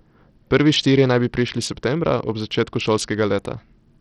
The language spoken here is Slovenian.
Prvi štirje naj bi prišli septembra, ob začetku šolskega leta.